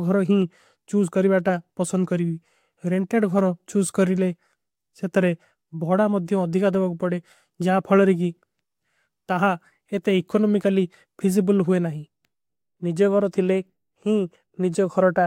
ଘରୋ ହୀ ଚୂଜ କରୀବାଟା। ପସଂଦ କରୀବୀ ରେଂଟେଡ ଘରୋ ଚୂଜ କରୀ ଲେ ସେ ତରେ ଭଡା ମଦ୍ଯୋଂ ଅଧିକା। ଦଵାଗ ପଡେ ଜା ଫଲରୀଗୀ ତାହା ଯେ ତେ ଏକୋନୋମିକଲୀ ଫିଜିବଲ। ହୁଏ ନହୀଂ ନିଜ୍ଯୋ ଘରୋ ଥିଲେ ହୀ ନିଜ୍ଯୋ ଘରୋ ଟା